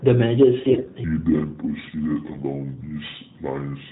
the manager said he then proceeded along these lines